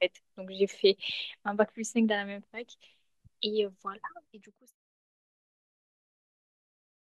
fait. Donc, j'ai fait un bac plus 5 dans la même fac. Et euh, voilà. Et du coup, c'est bon, j'ai eu mon année. Et, euh, et du coup, je dirais